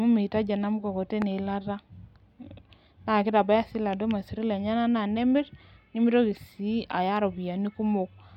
meitaji ena mkokoteni eilata, na kitabaya si iladuo masurin lenyana na nemir, nimitoki si aya iropiani kumok